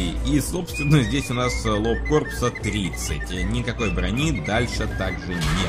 И, собственно, здесь у нас э, лоб корпуса 30. Никакой брони дальше также нету.